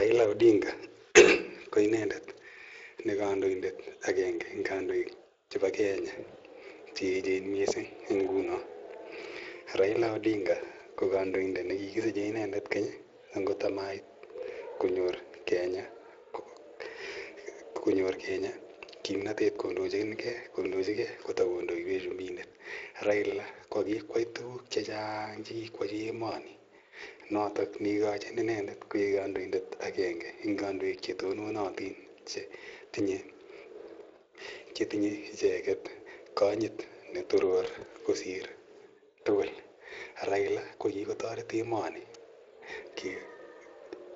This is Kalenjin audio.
Raila Odinga ki inendet ne kandoindet agenge eng' kandoik chepa Kenya che pa Kenya che echen missing' eng' nguno. Raila Odinga ko kandoindet ne kikisiche inedet keny agot amait konyor Kenya kimnatet kondochige kota kondoiwech chumbindet. Raila ko kikoyai tuguk che chang' che kokoyachi emani notok ne ikachin inendet koik kandoindet agenge eng' kadoik che tononatin che tinye icheget kanyit ne toror kosir tugul. Raila ko kikotaret emani